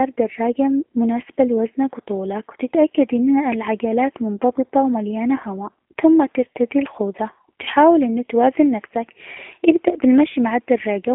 دراجة مناسبة لوزنك ،وطولك، وتتأكد إن العجلات منضبطة ،ومليانة هواء ، ثم ترتدي الخوذة تحاول إنه توازن نفسك ،ابدأ بالمشي مع الدراجة